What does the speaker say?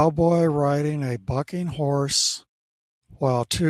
Cowboy riding a bucking horse, while two